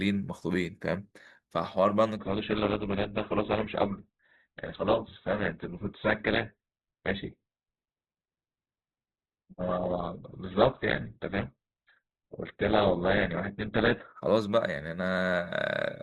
مخطوبين فاهم فحوار بقى انك تقعدي شله ولاد وبنات ده خلاص انا مش قابله يعني خلاص فاهم يعني انت المفروض تسمعي الكلام ماشي ما- ما- بالظبط يعني انت فاهم قلت لها والله يعني واحد اتنين تلاته خلاص بقى يعني انا آه،